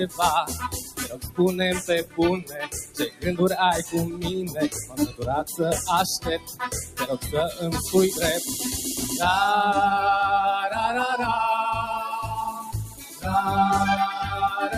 altceva Te rog, spune pe bune Ce gânduri ai cu mine M-am să aștept Te rog să îmi spui drept Dar